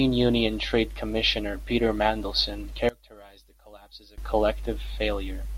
Union Trade Commissioner Peter Mandelson characterized the collapse as a "collective failure".